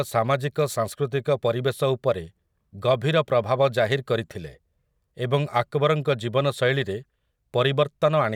ସାମାଜିକ ସାଂସ୍କୃତିକ ପରିବେଶ ଉପରେ ଗଭୀର ପ୍ରଭାବ ଜାହିର କରିଥିଲେ ଏବଂ ଆକବରଙ୍କ ଜୀବନଶୈଳୀରେ ପରିବର୍ତ୍ତନ